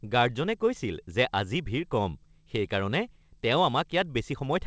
গাৰ্ডজনে কৈছিল যে আজি ভিৰ কম। সেইকাৰণে তেওঁ আমাক ইয়াত বেছি সময়